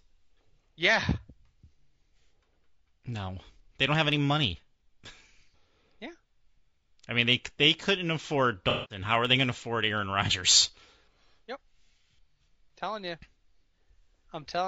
Yeah. No. They don't have any money. I mean, they they couldn't afford How are they going to afford Aaron Rodgers? Yep. Telling you. I'm telling